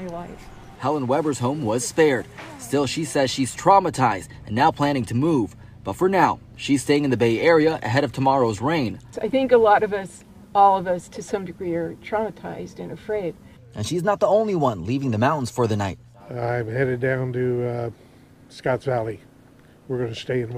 life. Helen Weber's home was spared. Still, she says she's traumatized and now planning to move. But for now, she's staying in the Bay Area ahead of tomorrow's rain. I think a lot of us, all of us to some degree, are traumatized and afraid. And she's not the only one leaving the mountains for the night. I'm headed down to uh, Scotts Valley. We're going to stay in a